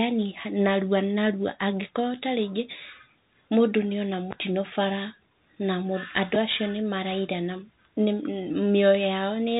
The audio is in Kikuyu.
yaani narua narua angĩkorwo ta rĩngĩ mũndũ nĩ ona mũtino bara na andũ acio nĩ maraura, mĩoyo yao nĩ